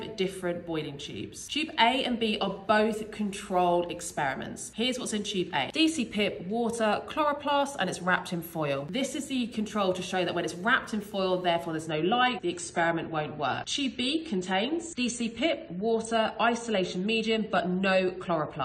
different boiling tubes. Tube A and B are both controlled experiments. Here's what's in tube A. DCPIP, water, chloroplast, and it's wrapped in foil. This is the control to show that when it's wrapped in foil, therefore there's no light, the experiment won't work. Tube B contains DCPIP, water, isolation medium, but no chloroplast.